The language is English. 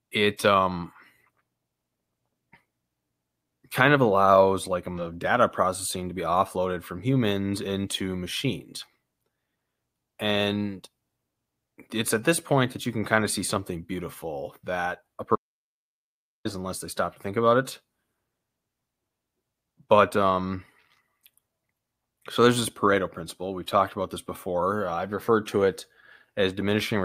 It um, kind of allows like of data processing to be offloaded from humans into machines. And it's at this point that you can kind of see something beautiful that a person unless they stop to think about it. But um, so there's this Pareto principle. We've talked about this before. Uh, I've referred to it as diminishing